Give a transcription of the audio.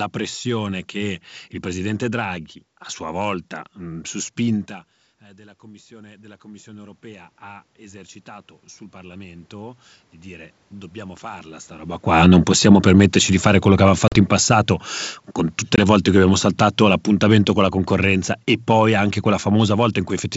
pressione che il presidente Draghi a sua volta, mm, su spinta eh, della, commissione, della Commissione europea, ha esercitato sul Parlamento di dire dobbiamo farla sta roba qua, non possiamo permetterci di fare quello che avevamo fatto in passato, con tutte le volte che abbiamo saltato l'appuntamento con la concorrenza e poi anche quella famosa volta in cui